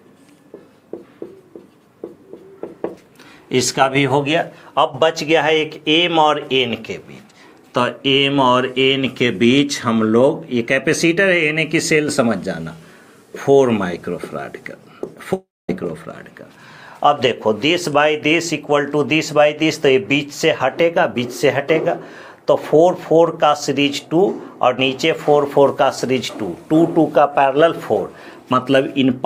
इसका भी हो गया अब बच गया है एक एम और एन के बीच तो एम और एन के बीच हम लोग ये कैपेसिटर है एन ए की सेल समझ जाना फोर माइक्रोफ्राड का माइक्रोफ्राड का अब देखो this by this equal to this by this तो ये बीच से हटेगा बीच से हटेगा तो फोर फोर का सीरीज टू और नीचे फोर फोर का सीरीज टू टू टू का पैरेलल फोर मतलब इन